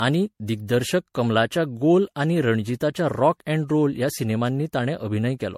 आनी, दिग्दर्शक कमलाच्या गोल आनी रणजीताच्या रॉक अँड रोल ह्या सिनेमांनी ताणें अभिनय केलो.